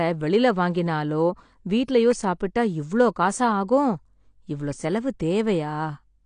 வெளில வாங்கினாலோ வீட்லயோ சாப்பிட்டா இவ்ளோ காசா ஆகும்? இவ்ளோ செலவு தேவையா?